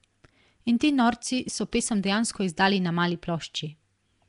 In ti norci so pesem dejansko izdali na mali plošči.